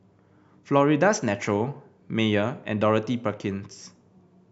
Florida's Natural Mayer and Dorothy Perkins